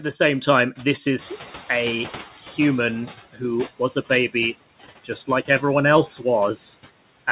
the same time, this is a human who was a baby just like everyone else was.